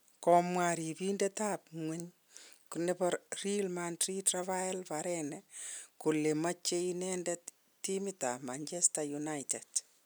komwa riibindet ab kwen nebo Real Madrin Raphael Varane kole, meche inendet timit ab Manchester United